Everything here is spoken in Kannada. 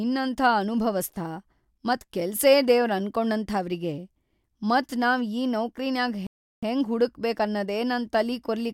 ನಿನ್ನಂಥಾ ಅನುಭವಸ್ಥ ಮತ್‌ ಕೆಲ್ಸೇ ದೇವ್ರ್‌ ಅನ್ಕೊಂಡಥಾವ್ರಿಗಿ ಮತ್‌ ನಾವ್‌ ಈ ನೌಕ್ರಿನ್ಯಾಗ್ ಹೆಂಗ ಹುಡಕ್ಬೇಕ್‌ ಅನ್ನದೇ ನನ್‌ ತಲಿ